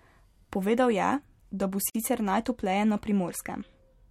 Povedal je, da bo sicer najtopleje na Primorskem.